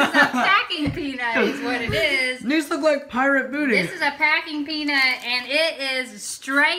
packing peanut, is what it is. These look like pirate booty. This is a packing peanut, and it is straying